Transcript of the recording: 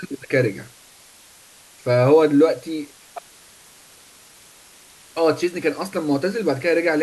كارجا فهو دلوقتي اه تشيزني كان اصلا معتزل بعد كده رجع